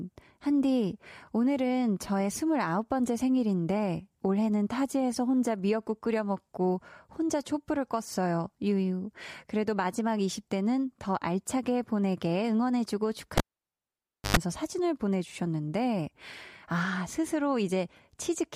한디 오늘은 저의 29번째 생일인데 올해는 타지에서 혼자 미역국 끓여 먹고 혼자 촛불을 껐어요. 유유. 그래도 마지막 20대는 더 알차게 보내게 응원해주고 축하해주세요 사진을 보내주셨는데, 아, 스스로 이제